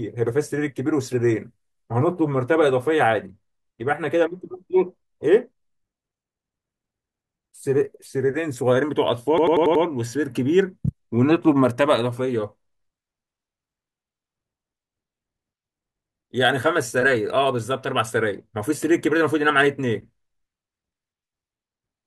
هيبقى فيها سرير كبير وسريرين وهنطلب مرتبه اضافيه عادي يبقى احنا كده ممكن نطلب- ايه سر- سريرين صغيرين بتوع اطفال وسرير كبير ونطلب مرتبه اضافيه يعني خمس سراير اه بالظبط اربع سراير ما في السرير الكبير ده المفروض ينام عليه اثنين